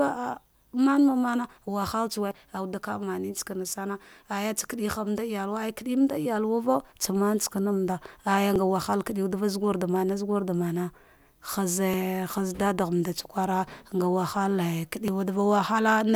mamanane wahal tsawe, kamanwude skansana aya tsa kadihandatsa iyalwa, aya kada manda iyawua tsama tsana mand nga wahalda kadwude va aya azigurda mana azgurda mana aya haci dadaghmand tsa kwara wahala nai